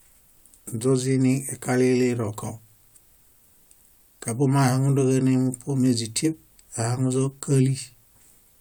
źoźiini kalilirõko. Kabuma ahaŋudo káne mupuo me źítueb ahaŋuźo káɭi